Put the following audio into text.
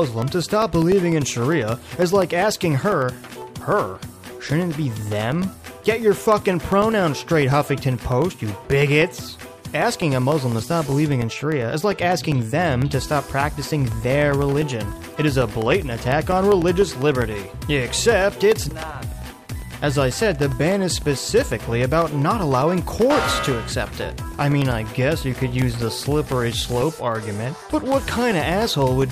Muslim to stop believing in Sharia is like asking her, her, shouldn't it be them? Get your fucking pronouns straight, Huffington Post, you bigots! Asking a Muslim to stop believing in Sharia is like asking them to stop practicing their religion. It is a blatant attack on religious liberty. Except it's not. As I said, the ban is specifically about not allowing courts to accept it. I mean, I guess you could use the slippery slope argument, but what kind of asshole would